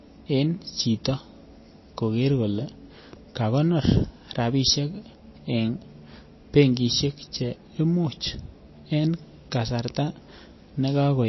en chito koger kolee kakonor rabishek en benkishek che imuch en kasarta ne kakoet